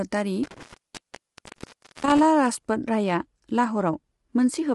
भारतारि लाजपत रायआ लाह'रआव मोनसे